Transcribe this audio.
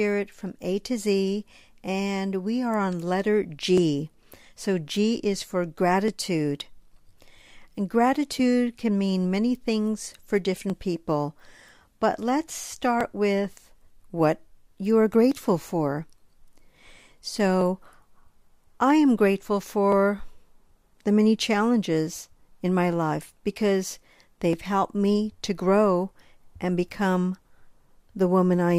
spirit from A to Z, and we are on letter G. So, G is for gratitude. And gratitude can mean many things for different people, but let's start with what you are grateful for. So I am grateful for the many challenges in my life because they've helped me to grow and become the woman I